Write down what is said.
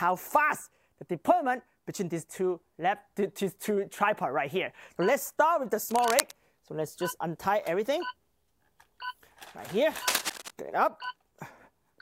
how fast the deployment between these two lap these two tripod right here. So let's start with the SmallRig. So let's just untie everything right here. Get it up.